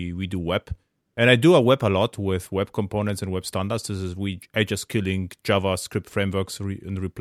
we do web, and I do a web a lot with web components and web standards. This is we I just killing JavaScript frameworks re, and